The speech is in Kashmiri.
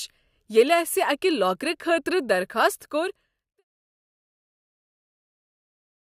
ییٚلہ اسہ اکہ لاکرٕ خٲطرٕ درخاست کوٚر تہٕ اسہ میوٗل کینرا بیٚنٛکس منٛز اکھ